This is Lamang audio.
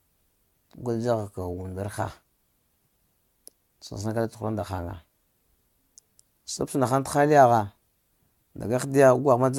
gu dzaha kə unda rha sən səna ka cuhura nda haŋa sab səna ghaŋ t’ haliya gha daga ahdiya gu kagh ma